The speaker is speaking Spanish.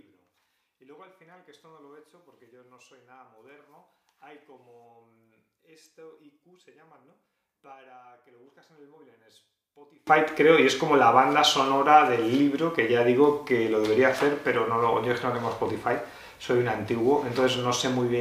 libro. Y luego al final, que esto no lo he hecho porque yo no soy nada moderno, hay como mm, esto IQ se llaman, ¿no? Para que lo buscas en el móvil, en Spotify creo, y es como la banda sonora del libro, que ya digo que lo debería hacer, pero no lo, yo es que no tengo Spotify, soy un antiguo, entonces no sé muy